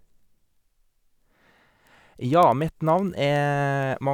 Ja, mitt navn er